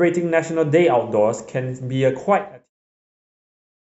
National Day outdoors can be quite a tedious affair